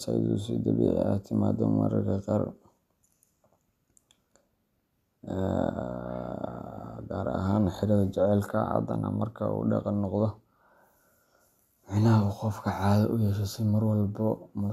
masaydu si dabiici ah u timaaddo mararka qaar, gaar ahaan xiriirrada jaceylka, haddana marka uu dhaqan noqdo micnaha uu qofku caado u yeesho in uu mar walba